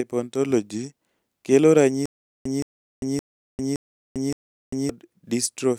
Ontology kelo ranyisi dystrophy